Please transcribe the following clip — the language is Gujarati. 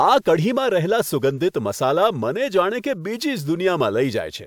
આ કઢીમાં રહેલા સુગંધિત મસાલા મને જાણે કે બીજી જ દુનિયામાં લઈ જાય છે.